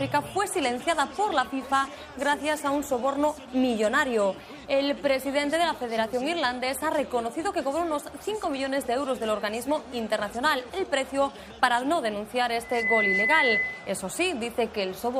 fue silenciada por la FIFA gracias a un soborno millonario. El presidente de la Federación Irlandesa ha reconocido que cobró unos 5 millones de euros del organismo internacional, el precio para no denunciar este gol ilegal. Eso sí, dice que el soborno